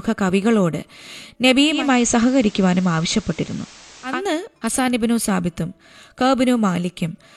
കവികളോട് നബിയുമായി സഹകരിക്കുവാനും ആവശ്യപ്പെട്ടിരുന്നു അന്ന് ബിനു സാബിത്തും കബിനു മാലിക്കും